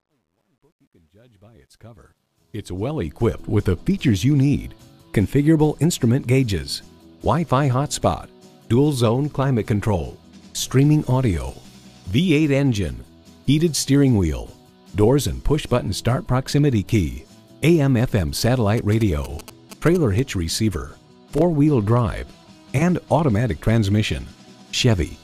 one book you can judge by its cover. It's well equipped with the features you need. Configurable instrument gauges, Wi-Fi hotspot, dual zone climate control, streaming audio, V8 engine, heated steering wheel, doors and push button start proximity key, AM FM satellite radio, trailer hitch receiver, four-wheel drive, and automatic transmission. Chevy,